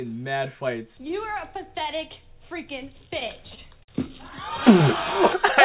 in mad fights. You are a pathetic freaking bitch. I